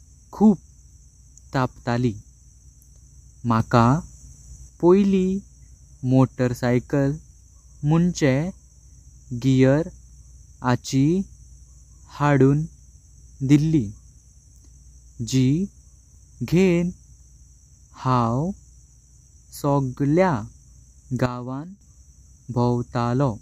खूप तप्तली। माका पयली मोटरसायकल म्हणजे गेअर आची हादुन दिल्ली जी घेण हांव सगलया गावान भावतलो।